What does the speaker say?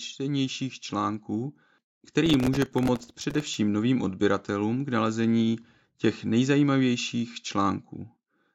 nejčtenějších článků, který může pomoct především novým odběratelům k nalezení těch nejzajímavějších článků.